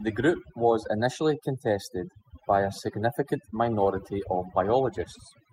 The group was initially contested by a significant minority of biologists.